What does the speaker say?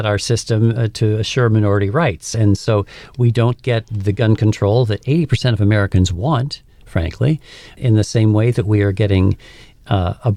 our system uh, to assure minority rights. And so we don't get the gun control that 80% of Americans want, frankly, in the same way that we are getting. Uh,